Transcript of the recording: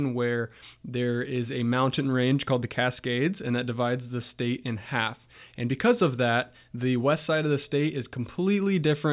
where there is a mountain range called the Cascades, and that divides the state in half. And because of that, the west side of the state is completely different